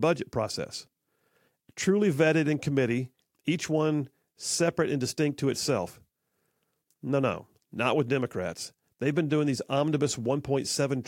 budget process. Truly vetted in committee, each one separate and distinct to itself. No, no not with Democrats. They've been doing these omnibus $1.7